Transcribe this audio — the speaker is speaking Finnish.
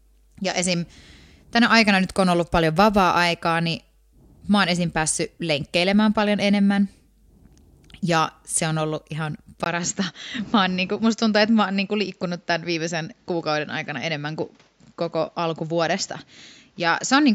Ja esim. tänä aikana nyt, kun on ollut paljon vapaa-aikaa, niin mä oon esim. päässyt lenkkeilemään paljon enemmän. Ja se on ollut ihan parasta. Mä oon niinku, musta tuntuu, että mä oon niinku liikkunut tämän viimeisen kuukauden aikana enemmän kuin koko alkuvuodesta. Ja se on niinku